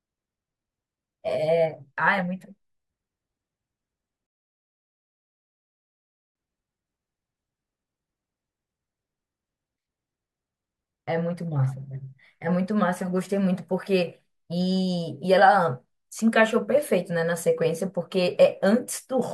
É, ah, é muito, é muito massa. né? É muito massa, eu gostei muito porque e, e ela se encaixou perfeito, né, na sequência, porque é antes do